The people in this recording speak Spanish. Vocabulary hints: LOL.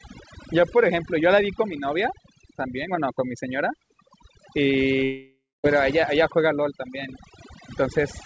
yo por ejemplo, yo la vi con mi novia también, bueno, con mi señora, y pero ella, ella juega LOL también. Entonces,